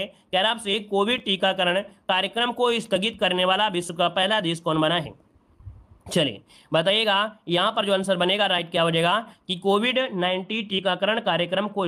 कह रहा आपसे कोविड टीकाकरण कार्यक्रम को स्थगित करने वाला विश्व का पहला देश कौन बना है चलिए बताइएगा यहाँ पर जो आंसर बनेगा राइट क्या हो जाएगा कि कोविड 19 टीकाकरण कार्यक्रम को